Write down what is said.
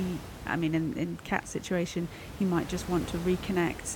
he I mean, in, in Kat's situation, you might just want to reconnect